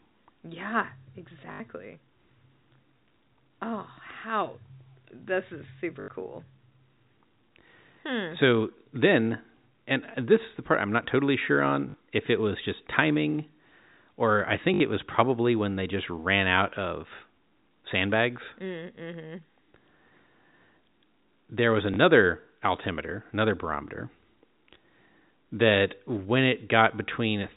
Yeah, exactly. Oh, how this is super cool. Hmm. So then, and this is the part I'm not totally sure on if it was just timing, or I think it was probably when they just ran out of sandbags. Mm, mm-hmm. There was another altimeter, another barometer, that when it got between